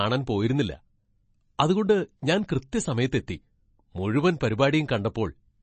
കാണാൻ പോയിരുന്നില്ല , അതുകൊണ്ട് ഞാൻ കൃത്യസമയത്ത് എത്തി മുഴുവൻ പരിപാടിയും കണ്ടപ്പോൾ